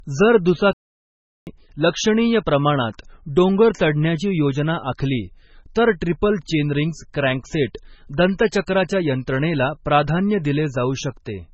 जर दुचाकी लक्षणीय प्रमाणात डोंगर चढण्याची योजना आखली, तर ट्रिपल चेनरिंग्स क्रॅन्कसेट दंतचक्राच्या यंत्रणेला प्राधान्य दिले जाऊ शकते.